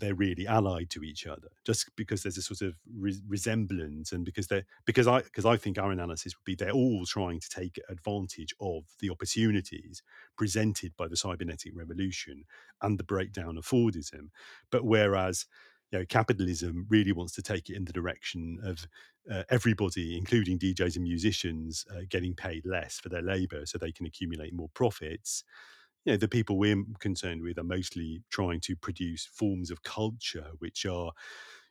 they're really allied to each other. Just because there's a sort of re- resemblance, and because they're because I because I think our analysis would be they're all trying to take advantage of the opportunities presented by the cybernetic revolution and the breakdown of Fordism. But whereas you know, capitalism really wants to take it in the direction of uh, everybody, including DJs and musicians, uh, getting paid less for their labor so they can accumulate more profits. You know, the people we're concerned with are mostly trying to produce forms of culture which are,